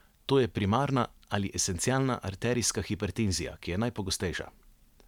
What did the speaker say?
To je primarna ali esencialna arterijska hipertenzija, ki je najpogostejša.